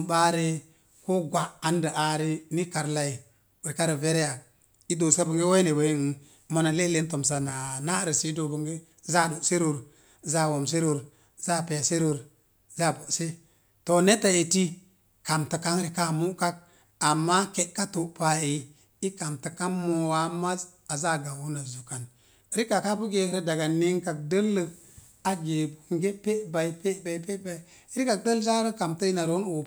zumbaare ko gwa andə aarə ni karlai. Rekarə vere ak i doosuk bonge waine monge mona le'len ma to̱msa na'rəssi zaa ɗu'se ror. Zaa womse roro za pe̱e̱se ror, záá bo'se to neta eti, kamtə kan rekàá mu'kak, ama ke'ka to'pa eyi i kamtə kan mo̱o̱ waa! Máz a gau ina zukan. Rikak apu geekrə diga ninka dəllək, a gee bonge pe'bai pe'bai pe'bai rika dəl zaa rə kamtə ina roon